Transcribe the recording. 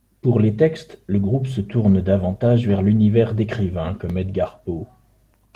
Pour les textes, le groupe se tourne davantage vers l'univers d'écrivains comme Edgar Poe.